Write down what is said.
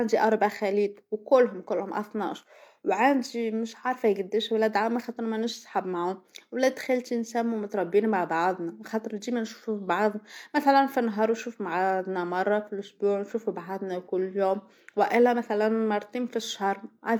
عندى أربع خالات وكلهم كلهم اثناش وعندى مش عارفة جديش ولاد عم خاطر مليش صحاب معاهم، ولاد خالتي نسمو متربين مع بعضنا خاطر ديما نشوفو فبعضنا مثلا فالنهار ونشوف بعضنا مرة فالاسبوع ونشوفو بعضنا كل يوم وإلا مثلا مرتين فى الشهر هذى